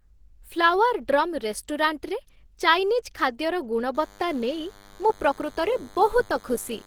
Flower drum ରେଷ୍ଟୁରାଣ୍ଟ'ରେ Chinese ଖାଦ୍ୟର ଗୁଣବତ୍ତା ନେଇ ମୁଁ ପ୍ରକୃତରେ ବହୁତ ଖୁସି।